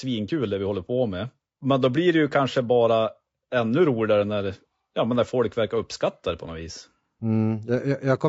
svinkul det vi håller på med. Men då blir det ju kanske bara ännu roligare när, ja, men när folk verkar uppskatta det på något vis. Mm. Jag, jag